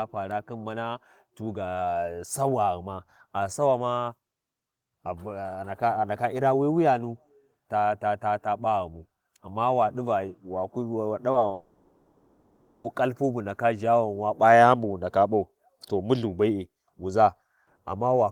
para khin mana, tuga awaghima, a sawama, abu-a ndaka andaka ira wi wuyanu ta-ta-ta P’aghima amma wa ɗiva wa-waku, kalpu bu ndaka ʒha wan wa P’a yani bu wu ndaka P’au, to muLthu be’e, wu ʒaa, amma wu